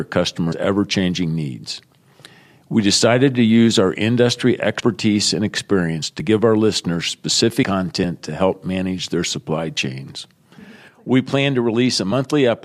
customers' ever changing needs. We decided to use our industry expertise and experience to give our listeners specific content to help manage their supply chains. We plan to release a monthly